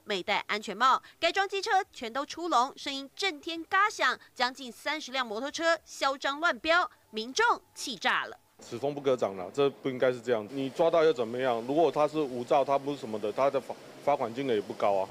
没戴安全帽，改装机车全都出笼，声音震天嘎响。将近三十辆摩托车嚣张乱飙，民众气炸了。此风不可长了，这不应该是这样。你抓到又怎么样？如果他是无照，他不是什么的，他的罚罚款金额也不高啊。